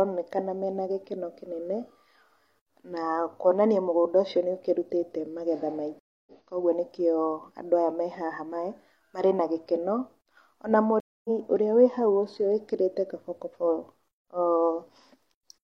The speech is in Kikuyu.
maronekana marĩ na gĩkeno kĩnene. Na kuonania mũgũnda ũco nĩ ũkĩrutĩte magetha maingĩ ũguo nĩkĩo andũ aya me haha marĩ na gĩkeno, ona mũrĩmi ũrĩa wĩ hau ũcio wĩkĩrĩte kobokobo